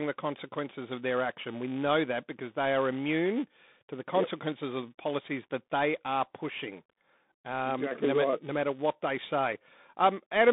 the consequences of their action. We know that because they are immune to the consequences yep. of the policies that they are pushing. Um, exactly no, right. no, matter what they say, um, Adam